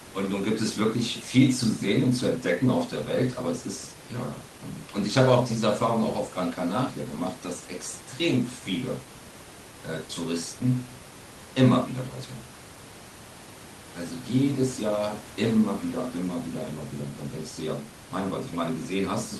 Und nun gibt es wirklich viel zu sehen und zu entdecken auf der Welt, aber es ist, ja. Und ich habe auch diese Erfahrung auch auf Gran Canaria gemacht, dass extrem viele äh, Touristen immer wieder dorthin. Also jedes Jahr immer wieder, immer wieder, immer wieder. Und dann denkst du ja, mein Gott, ich meine, gesehen hast du es